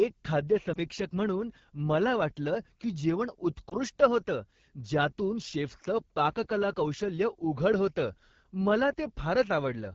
एक खाद्य समीक्षक म्हणून, मला वाटलं की जेवण उत्कृष्ट होतं, ज्यातून शेफचं पाककला कौशल्य उघड होतं. मला ते फारच आवडलं.